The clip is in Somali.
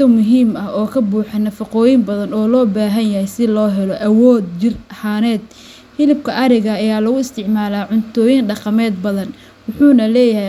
muhiim ah oo ka buuxa nafaqooyin badan oo loo baahan yahay si loo helo awood jir ahaaneed. Hilibka ariga ayaa lagu isticmaalaa cuntooyin dhaqameed badan, wuxuuna leeyahay